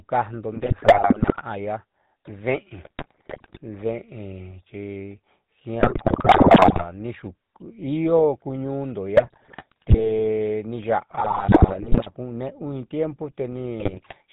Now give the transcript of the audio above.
nixuukajndo ndee jana'a iia nde'en nde'en xi jiaa ku ja io ku ñuundo i'ia te niiya'a ninakune'eu in tiempo te niixeé